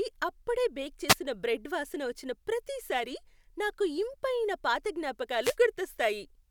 అప్పుడే బేక్ చేసిన బ్రెడ్ వాసన వచ్చిన ప్రతిసారీ నాకు ఇంపైన పాత జ్ఞాపకాలు గుర్తొస్తాయి.